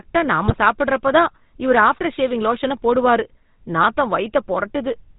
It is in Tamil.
கரெக்ட்டா நாம சாப்டறப்போதான், இவரு ஆஃப்டர் ஷேவிங் லோஷனை போடுவாரு... நாத்தம் வயித்தை பொரட்டுது...